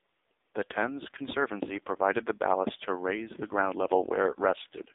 The Thames Conservancy provided the ballast to raise the ground level where it rested.